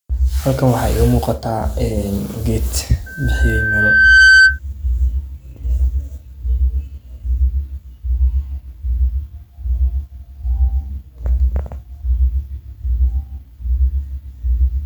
Halkan waxaa iiga muuqataa geed bixiye Miro.